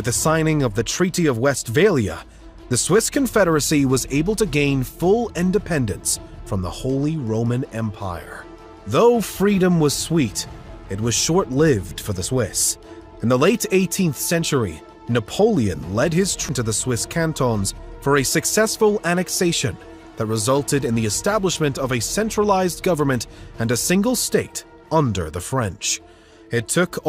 the signing of the Treaty of Westphalia, the Swiss Confederacy was able to gain full independence from the Holy Roman Empire. Though freedom was sweet, it was short-lived for the Swiss. In the late 18th century, Napoleon led his troops into the Swiss cantons for a successful annexation that resulted in the establishment of a centralized government and a single state under the French. It took